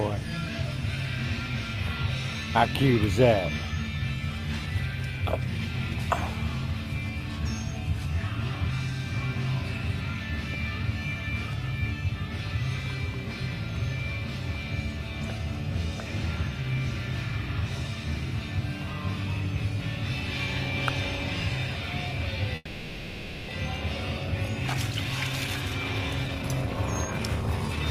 boy. How cute is that?